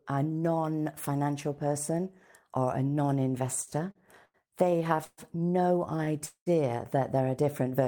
a non financial person or a non investor, they have no idea that there are different